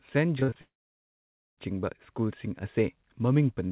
saint Joseph ꯐ꯭ꯂꯥꯋꯔꯅꯆꯤꯡꯕ ꯁ꯭ꯀꯨꯜꯁꯤꯡ ꯑꯁꯦ ꯃꯃꯤꯡ ꯄꯟꯕ